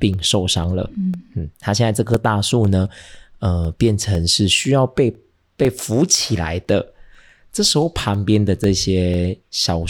病受伤了，嗯嗯，他现在这棵大树呢，呃，变成是需要被。被扶起来的，这时候旁边的这些小